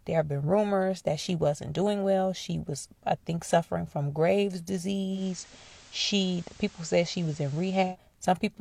There have been rumors that she wasn't doing well. She was, I think, suffering from Graves' disease. She people said she was in rehab. Some people